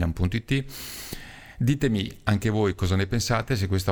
riccardomilan.it. Ditemi anche voi cosa ne pensate, se questa